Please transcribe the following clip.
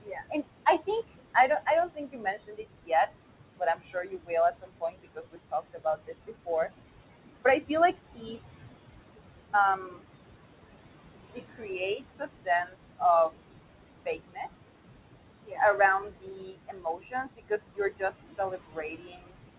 Yeah. And I think I don't. I don't think you mentioned it yet but I'm sure you will at some point because we've talked about this before. But I feel like it um it creates a sense of fakeness yeah. around the emotions because you're just celebrating